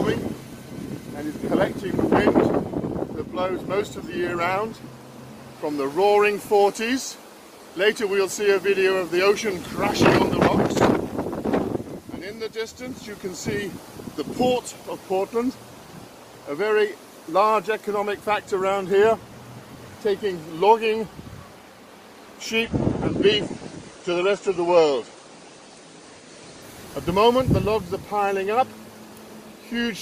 warming and is collecting wind most of the year round from the roaring 40s. Later we'll see a video of the ocean crashing on the rocks. And in the distance you can see the port of Portland, a very large economic factor around here, taking logging, sheep and beef to the rest of the world. At the moment the logs are piling up, huge